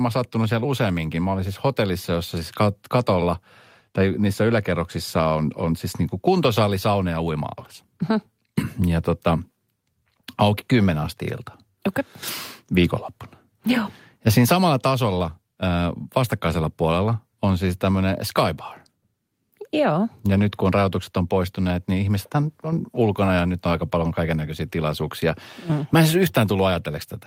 sattunut siellä useamminkin. Mä olin siis hotellissa, jossa siis kat- katolla tai niissä yläkerroksissa on, on siis niin kuin kuntosali, sauna ja uima mm-hmm. Ja tota, auki kymmenen asti ilta. Okay. Viikonloppuna. Joo. Ja siinä samalla tasolla vastakkaisella puolella on siis tämmöinen skybar. Joo. Ja nyt kun rajoitukset on poistuneet, niin ihmiset on ulkona ja nyt on aika paljon kaiken näköisiä tilaisuuksia. Mm. Mä en siis yhtään tullut ajatelleeksi tätä.